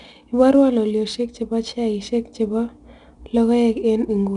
Iborwon olyosiek chebo sheaisiek chebo logooek eng' inguni